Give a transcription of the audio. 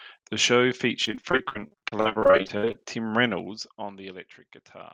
The show featured frequent collaborator Tim Reynolds on the electric guitar.